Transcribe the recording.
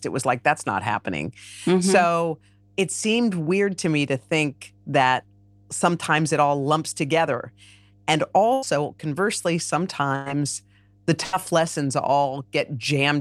It was like, that's not happening. Mm-hmm. So it seemed weird to me to think that sometimes it all lumps together. And also, conversely, sometimes the tough lessons all get jammed